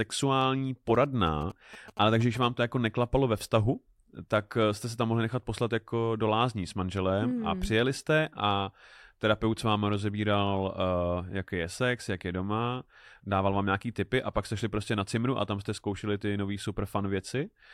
sexuální poradná, ale takže když vám to jako neklapalo ve vztahu, tak eh, jste se tam mohli nechat poslat jako do lázní s manželem hmm. a přijeli jste a terapeut s váma rozebíral, uh, jaký je sex, jak je doma, dával vám nějaký tipy a pak jste šli prostě na cimru a tam jste zkoušeli ty nový super fun věci.